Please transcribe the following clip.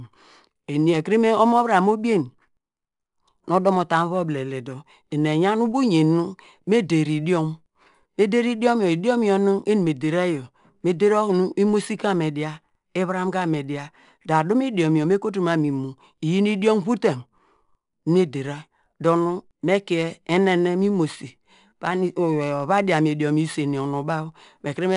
ene a kuru nu omo vurom obien nu oda mote mu uvia obilele dor eni eyam ubo uyem nu ivi der` idiom, eder` te idiom yor idiom yor nu eni me dira yor nu der` okunu imesi kor me dia, iveram ka me dia, du adu idiom yor me kuto mam mu iyon idiom vutam me der`a dop nu me kie eneme imosi pane ehu ova dieni mu idiom isen yor nu baw dor ekiri me